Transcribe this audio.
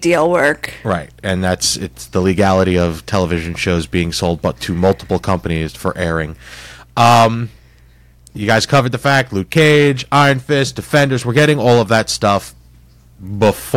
deal work right and that's it's the legality of television shows being sold but to multiple companies for airing um you guys covered the fact luke cage iron fist defenders we're getting all of that stuff